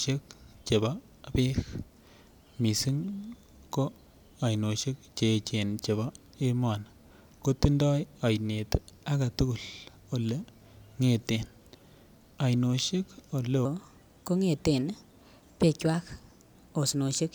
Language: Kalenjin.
chebo beek missing ko oinoshek che echen chebo emoni kotindo oinet agetugul ole ngeten oinoshek ole oo kongeten bekywak osnoshek